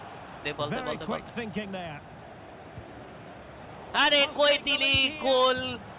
दे ball दे ball दे ball अरे कोई दिली गोल